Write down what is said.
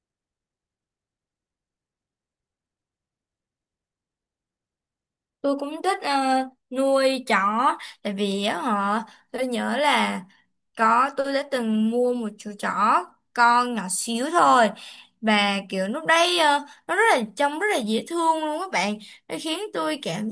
Tôi cũng thích ờ, nuôi chó. Tại vì á họ, tôi nhớ là có tôi đã từng mua một chú chó con nhỏ xíu thôi. Và kiểu lúc đấy ờ, nó rất là trông rất là dễ thương luôn các bạn. Nó khiến tôi cảm